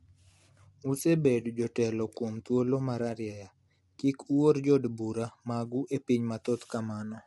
osebedo jatelo kuom thuolo mararieya, kik uor jo od bura mag pinyu mathoth kamano.